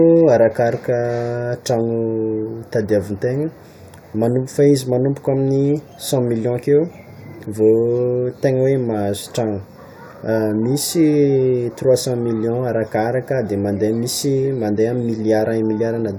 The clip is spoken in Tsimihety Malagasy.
arakaraka tragno tadiavintegna magno- fe izy magnomboko amin'ny cent million akeo vao tegna hoe mahazo tragno, misy trois cent million arakaraka de mande misy mandeha amin'ny milliard un milliard na